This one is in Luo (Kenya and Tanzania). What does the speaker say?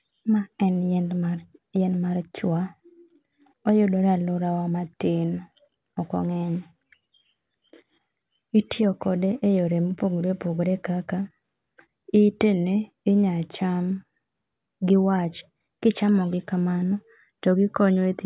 maen yien mar chwa oyudore e alworawa matin ok ongeny itiyo kode e yore mopogore opogore kaka itene inyacham giwach kichamo gi kamano gikonyo e